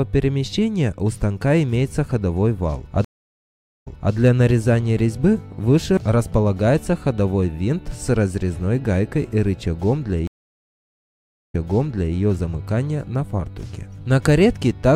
перемещения у станка имеется ходовой вал, а для нарезания резьбы выше располагается ходовой винт с разрезной гайкой и рычагом для ее замыкания на фартуке. На каретке также